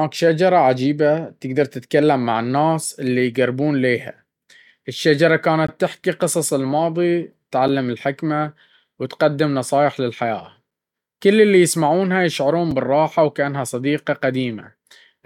هناك شجرة عجيبة تقدر تتكلم مع الناس اللي يقربون لها. الشجرة كانت تحكي قصص الماضي، تعلم الحكمة، وتقدم نصائح للحياة. كل اللي يسمعونها يشعرون بالراحة وكأنها صديقة قديمة.